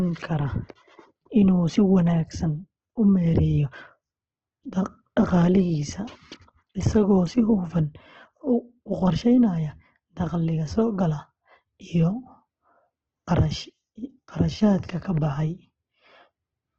kara inuu si wanaagsan u maareeyo dhaqaalihiisa, isagoo si hufan u qorsheynaya dakhliga soo gala iyo kharashaadka ka baxaya.